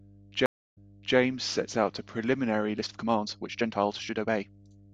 James sets out a preliminary list of commands which Gentiles should obey.